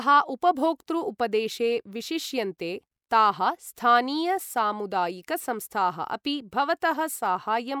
उपभोक्तृ उपदेशे विशिष्यन्ते, ताः स्थानीय सामुदायिक संस्थाः अपि भवतः साहाय्यं